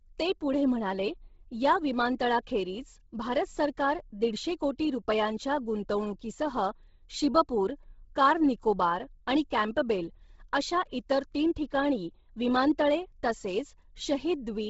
ते पुढे म्हणाले, या विमानतळाखेरीज, भारत सरकार दीडशे कोटी रुपयांच्या गुंतवणुकीसह शिबपूर, कार निकोबार आणि कँपबेल अशा इतर तीन ठिकाणी विमानतळे तसेच शहीद द्वीप,